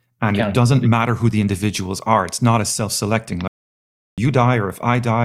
and yeah. it doesn't matter who the individuals are it's not as self-selecting like you die or if i die